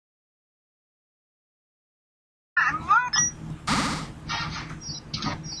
I'm on loader.